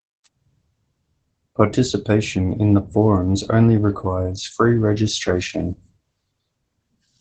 Participation in the forums only requires free registration.